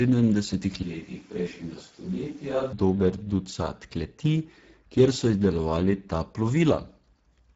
sedemdesetih letih prejšnjega stoletja dober ducat kleti, kjer so izdelovali ta plovila.